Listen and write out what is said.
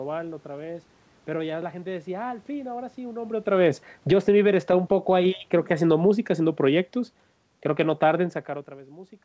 global otra vez, pero ya la gente decía, ah, al fin, ahora sí, un hombre otra vez. Justin Bieber está un poco ahí, creo que haciendo música, haciendo proyectos, creo que no tarda en sacar otra vez música,